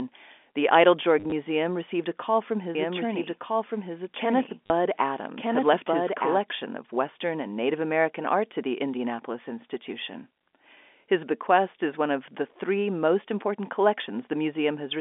the Eiteljorg Museum received a call from his attorney. Kenneth Bud Adams had left his collection of Western and Native American art to the Indianapolis Institution. His bequest is one of the three most important collections the museum has